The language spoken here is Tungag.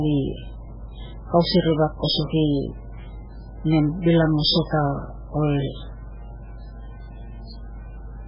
kau si ri vap posok i nem bil a moso ta oil.